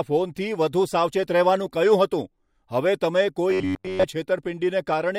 ફોનથી વધુ સાવચેત રહેવાનું કહ્યું હતું. હવે તમે કોઈ યુ.પી.આઈ. છેતરપિંડીને કારણે